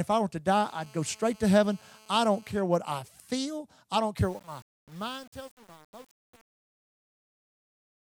if I were to die, I'd go straight to heaven. I don't care what I feel. I don't care what my mind tells me, my emotions tell me. I know by my